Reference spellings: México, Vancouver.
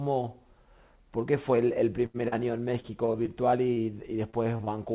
¿cómo, ¿por qué fue el, el primer año en México virtual y, y después Vancouver?